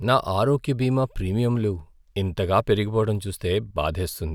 నా ఆరోగ్య బీమా ప్రీమియంలు ఇంతగా పెరిగిపోవడం చూస్తే బాధేస్తుంది.